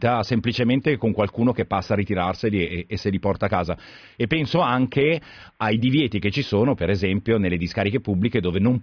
semplicemente con qualcuno che passa a ritirarseli e, e se li porta a casa. E penso anche ai divieti che ci sono, per esempio, nelle discariche pubbliche dove non